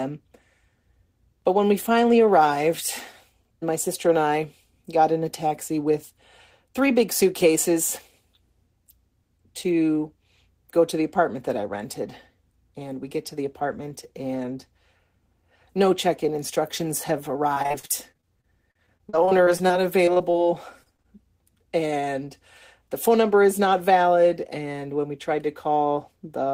them. But when we finally arrived, my sister and I got in a taxi with three big suitcases to go to the apartment that I rented. And we get to the apartment, and no check in instructions have arrived. The owner is not available, and the phone number is not valid. And when we tried to call the